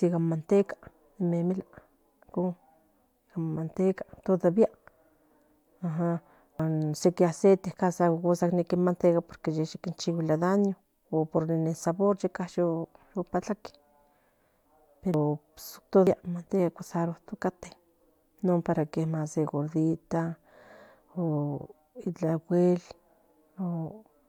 y ca manteca icon todavía ajam gan sequi aceite in manteca amo porque sequi nechuiguilia daño non para in gordita itla ocuel